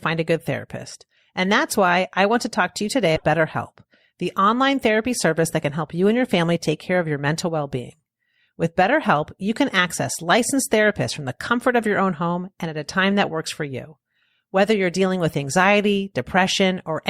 find a good therapist. And that's why I want to talk to you today BetterHelp, the online therapy service that can help you and your family take care of your mental well being. With BetterHelp, you can access licensed therapists from the comfort of your own home and at a time that works for you. Whether you're dealing with anxiety, depression, or